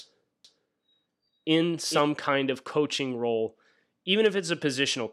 in some kind of coaching role, even if it's a positional